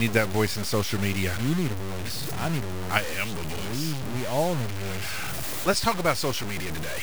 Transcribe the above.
need that voice in social media. You need a voice. I need a voice. I am the voice. We we all need a voice. Let's talk about social media today.